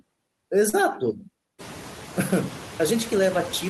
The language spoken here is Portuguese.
Exato. A gente que leva tiro